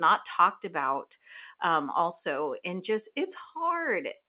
not talked about. Um, also, and just it's hard.